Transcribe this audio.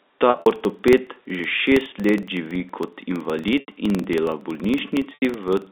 Ta ortoped že šest let živi kot invalid in dela v bolnišnici v